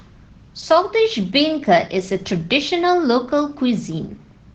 Saltish Beancurd is a traditional local cuisine